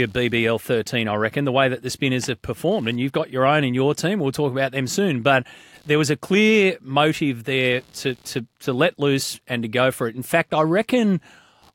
of BBL 13, I reckon, the way that the spinners have performed. And you've got your own in your team. We'll talk about them soon. But there was a clear motive there to to to let loose and to go for it. In fact, I reckon